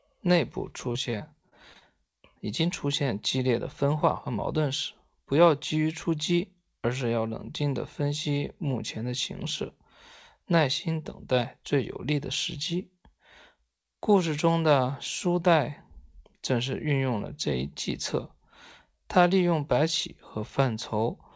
内部出现……已经出现激烈的分化和矛盾时，不要急于出击，而是要冷静地分析目前的形势，耐心等待最有利的时机。故事中的苏代正是运用了这一计策，他利用白起和范筹